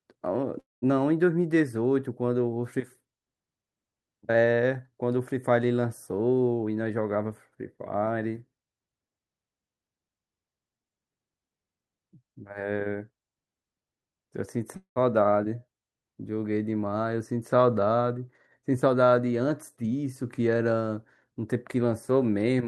ah, Não, em 2018, quando você É, quando o Free Fire lançou e nós jogava Free Fire, é, eu sinto saudade. Joguei demais, eu sinto saudade. Sinto saudade antes disso, que era no tempo que lançou mesmo,